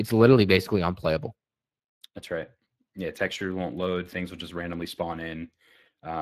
it's literally basically unplayable. That's right. Yeah, texture won't load. Things will just randomly spawn in.